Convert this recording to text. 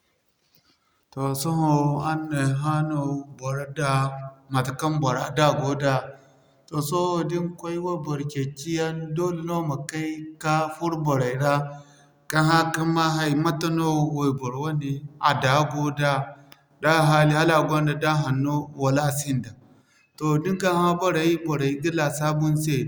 Toh sohõ araŋ na ay hã no, boro da, matekaŋ bora da go da. Toh sohõ da ni koy wayboro ceeci yaŋ doole no ma kay, ka furo boray ra ka haŋ ka ma hay, mate no bor wane, a daa go da, da haali hala a gonda daa hanno wala a sinda. Toh da ni ka hã boray, boray ga laasabu ni se